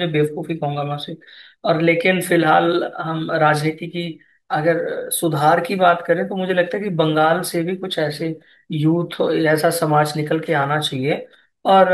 बेवकूफी कहूंगा मैं उसे और लेकिन फिलहाल हम राजनीति की अगर सुधार की बात करें तो मुझे लगता है कि बंगाल से भी कुछ ऐसे यूथ ऐसा समाज निकल के आना चाहिए और